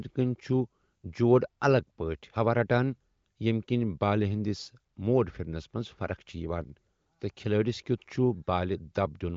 یِنہٕ کِنۍ چُھ جوڑاَلگ پٲٹھۍ ہَوا رَٹان، ییٚمہِ کِنۍ بالہِ ہِنٛدِس موڑ پِھرنَس منٛز فرق چھےٚ یِوان، تہٕ کھِلٲڑس کیُتھ چھُ بالہِ دَب دیُن